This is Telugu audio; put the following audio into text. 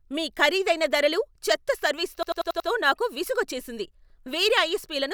మీ ఖరీదైన ధరలు, చెత్త సర్వీస్తో నాకు విసుగొచ్చేసింది, వేరే ఐఎస్పీలను